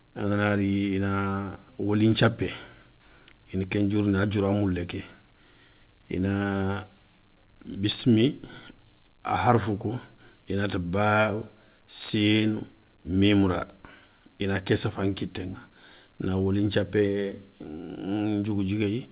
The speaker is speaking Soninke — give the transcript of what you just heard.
O gana ri ina woli nthiappe ini ke ndiourini ya a dioura moule ke. Ina bismi arafu kou inati ba, siin, mimra ina ké safa an kiteŋa, na woli nthiappe ndiougou diouguéyi,